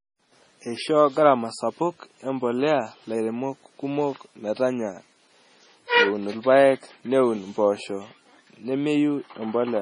Eishoo gharama sapuk e mpolea ilairemok kumok metanya eun irpaek neun mpoosho nemeyieu empolea